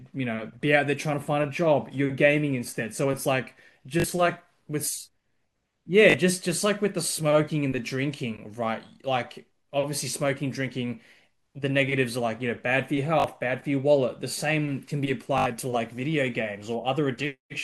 you know, be out there trying to find a job. You're gaming instead. So it's like just like with yeah, just just like with the smoking and the drinking, right? Like obviously smoking, drinking, the negatives are like, you know, bad for your health, bad for your wallet. The same can be applied to like video games or other addictions.